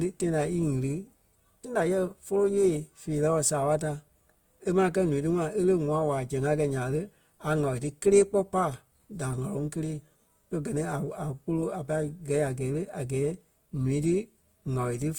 tãi ta í ɣiri. Tãi da yɛ fólo yée feerɛ or saaɓa ta. E máŋ kɛ ǹúu ti ŋua e lí ŋ̀ua waa zɛŋ a kɛ nya ɓa le, a ŋáɔ ti kélee kpɔ́ paa da ŋ̀áloŋ kelee. So gɛ ni a- a- kpolo a pâi gɛi a gɛɛ le, a gɛɛ ǹúu ti ŋ̀áɔ ti